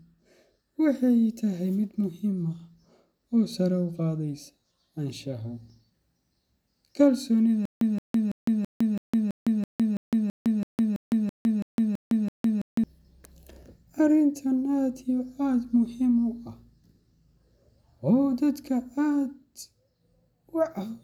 waxay ii tahay mid muhiim ah oo sare u qaadaysa anshaxa, kalsoonida Arintan oo aad iyo aad muhim u ah oo dadka aad u cawsio